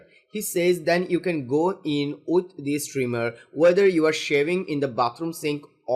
He says then you can go in with this trimmer whether you are shaving in the bathroom sink